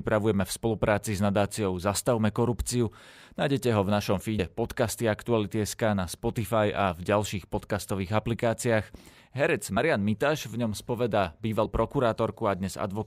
pripravujeme v spolupráci s nadáciou Zastavme korupciu. Nájdete ho v našom feede podcasty Aktuality.sk na Spotify a v ďalších podcastových aplikáciách. Herec Marian Mitaš v ňom spovedá bývalú prokurátorku a dnes